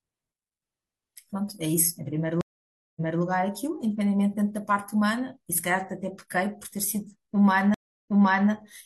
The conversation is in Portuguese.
Pronto, é isso. Em primeiro lugar, aquilo, independentemente da parte humana, e se calhar até pequei por ter sido humana